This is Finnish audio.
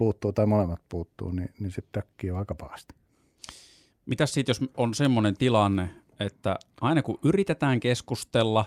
puuttuu tai molemmat puuttuu, niin, niin sitten on aika pahasti. Mitäs sitten, jos on semmoinen tilanne, että aina kun yritetään keskustella